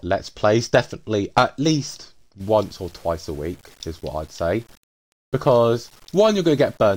let's plays, definitely at least once or twice a week is what I'd say, because one, you're going to get burnt